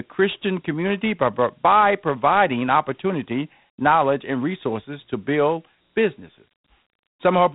Christian community by, by providing opportunity, knowledge, and resources to build businesses. Some of her